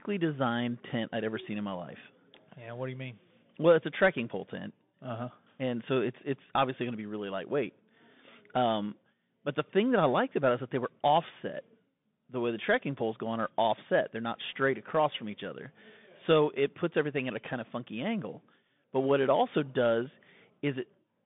designed tent I'd ever seen in my life. Yeah, what do you mean? Well, it's a trekking pole tent, Uh huh. and so it's it's obviously going to be really lightweight. Um, but the thing that I liked about it is that they were offset. The way the trekking poles go on are offset. They're not straight across from each other. So it puts everything at a kind of funky angle. But what it also does is it